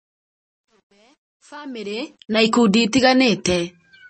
andũ kĩũmbe, bamĩrĩ, na ikundi itiganĩte